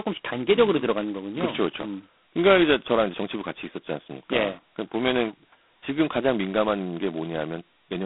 조금씩 단계적으로 음. 들어가는 거군요. 그렇죠, 그렇죠. 음. 김가일 기자 저랑 이제 정치부 같이 있었지 않습니까? 예. 그러니까 보면은 지금 가장 민감한 게 뭐냐면 내년